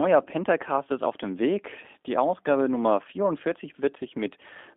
neuer Pentacast ist auf dem Weg. Die Ausgabe Nummer 44 wird sich mit